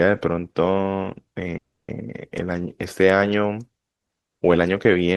de pronto eh, el año, este año o el año que viene,